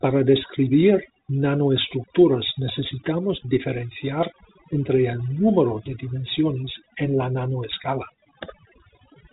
Para describir nanoestructuras necesitamos diferenciar entre el número de dimensiones en la nanoescala.